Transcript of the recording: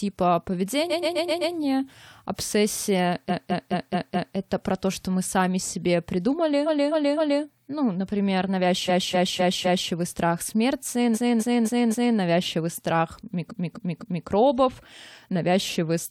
типа поведения. Обсессия — это про то, что мы сами себе придумали, ну, например, навязчивый страх смерти, навязчивый страх микробов, навязчивый